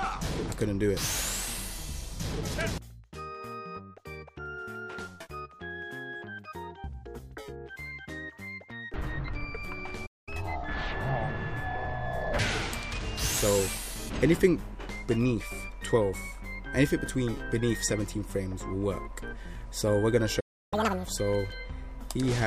I couldn't do it. So anything beneath 12, anything between beneath 17 frames will work. So we're gonna show you another move. So he